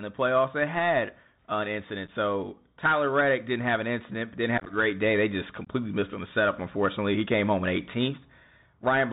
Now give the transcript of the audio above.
in the playoffs that had an incident. So Tyler Reddick didn't have an incident, didn't have a great day. They just completely missed on the setup, unfortunately. He came home in 18th. Ryan